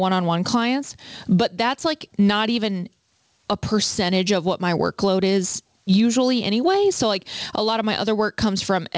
one on one clients, but that's like not even a percentage of what my workload is usually anyway. So, like, a lot of my other work comes from